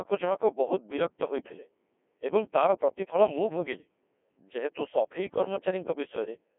ଜଣକ ବହୁତ ବିରକ୍ତ ହୋଇଥିଲେ ଏବଂ ତା'ର ପ୍ରତିଫଳ ମୁଁ ଭୋଗିଲି, ଯେହେତୁ ସଫେଇ କର୍ମଚାରୀଙ୍କ ବିଷୟରେ